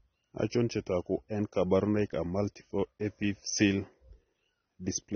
Achon chetogu ak kaborunoik ab Multiple epiphseal dysplasia